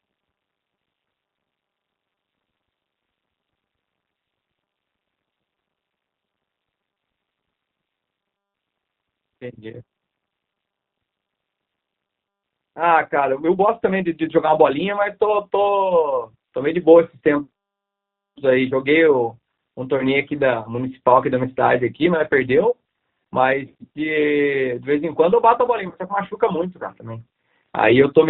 Entendi. Ah, cara, eu eu gosto também de, de jogar uma bolinha, mas tô, tô, tô meio de boa esses tempos. aí, joguei o- um torneio aqui da municipal aqui da minha cidade aqui, mas perdeu. Mas de, de vez em quando eu bato a bolinha, mas só que machuca muito, cara, também. Aí eu tô